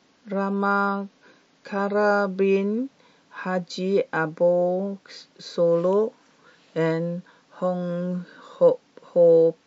Rama Kannabiran Haji Ambo Sooloh and Fong Hoe